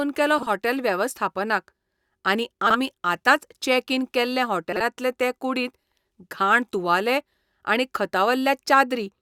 केलो हॉटेल वेवस्थापनाक आनी आमी आतांच चॅक इन केल्ले हॉटेलांतले ते कुडींत घाण तुवाले आनी खतावल्ल्या चादरीं